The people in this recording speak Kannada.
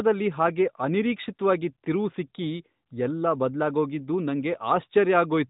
ಆಟದಲ್ಲಿ ಹಾಗೆ ಅನಿರೀಕ್ಷಿತ್ವಾಗಿ ತಿರುವು ಸಿಕ್ಕಿ ಎಲ್ಲ ಬದ್ಲಾಗೋಗಿದ್ದು ನಂಗೆ ಆಶ್ಚರ್ಯ ಆಗೋಯ್ತು.